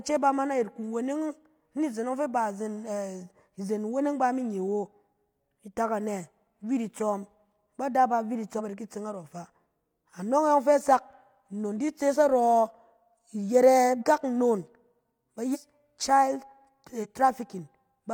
ice ba ma ayɛt kuweneng ɔng ni zen ɔng fɛ ba izen iweneng ba mi nye wo, itak anɛ? Vit itsɔm, bada bá vit itsɔm ba da tseng arɔ ifa. Anɔng e yɔng fɛ sak, nnon di tsees narɔ iyɛrɛ bakak nnon, ba yes child a-trafiking. Ba